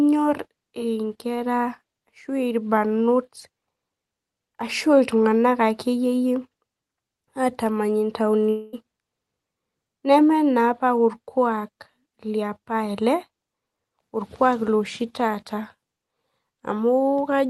kenyor nkera ashu irbarnot ashu ltunganak akeyie atamany ntauni neaku meorkuak leapa ele orkuak letaata neaku kajo